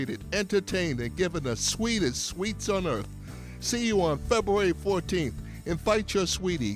entertained, and given the sweetest sweets on earth. See you on February 14th. Invite your sweetie,